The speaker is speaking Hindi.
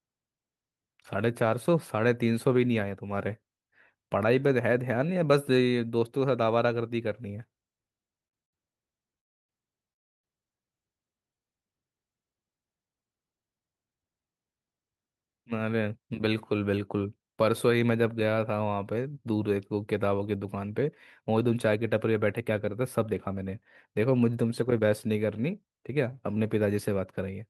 साढ़े चार सौ साढ़े तीन सौ भी नहीं आए तुम्हारे पढ़ाई पे है ध्यान या बस ये दोस्तों के साथ आवारागर्दी करनी है अरे बिल्कुल बिल्कुल परसों ही मैं जब गया था वहाँ पे दूर एक वो किताबों की दुकान पे वही तुम चाय के टपरी पे बैठे क्या करते सब देखा मैंने देखो मुझे तुमसे कोई बहस नहीं करनी ठीक है अपने पिताजी से बात करेंगे